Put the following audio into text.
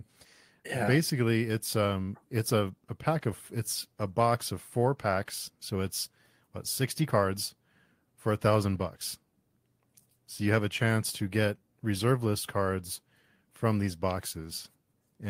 Yeah. Basically, it's um it's a, a pack of it's a box of four packs, so it's what sixty cards for a thousand bucks. So you have a chance to get reserve list cards from these boxes,